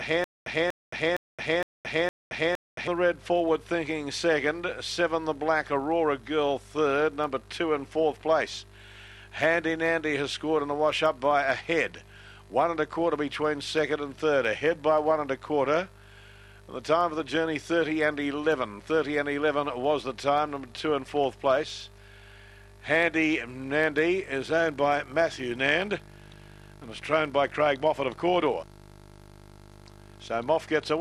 the red forward thinking second. Seven, the black Aurora girl third. Number two in fourth place. Handy Nandy has scored in the wash up by a head. One and a quarter between second and third. Ahead by one and a quarter. And the time of the journey 30 and 11. 30 and 11 was the time, number two in fourth place. Handy Nandy is owned by Matthew Nand and is trained by Craig Moffat of Cawdor. So Moff gets a